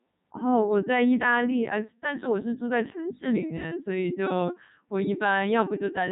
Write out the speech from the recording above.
哦我在意大利，而是但是我是住在城市里面，所以就我一般要不就待